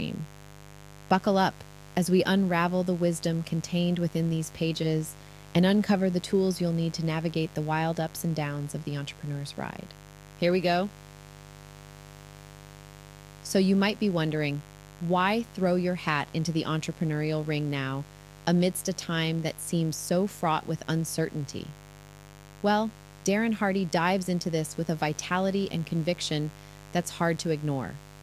dream. Buckle up as we unravel the wisdom contained within these pages and uncover the tools you'll need to navigate the wild ups and downs of the entrepreneur's ride. Here we go. So, you might be wondering why throw your hat into the entrepreneurial ring now amidst a time that seems so fraught with uncertainty? Well, Darren Hardy dives into this with a vitality and conviction that's hard to ignore.